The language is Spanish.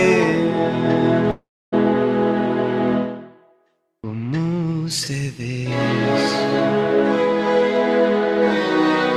ustedes.